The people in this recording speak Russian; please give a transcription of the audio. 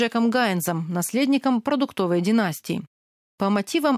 Джеком Гайнзом, наследником продуктовой династии. По мотивам